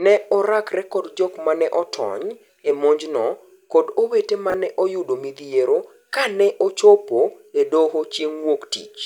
Ne orakre kod jok maneotony e monj no kod owete mane oyudo midhiero kane ochopo e doho chieng' wuok tich.